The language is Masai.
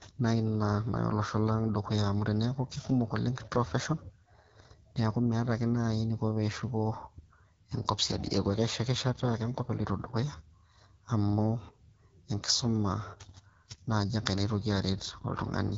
naa ina naya olosho lang dukuya amu teneaku kikumok oleng professions niaku meeta ake naaji eniko pee eshuko enkop siadi. Eeku keshetishetitai ake enkop eloito dukuya amu enkisuma naaji enkae naitoki aret oltung`ani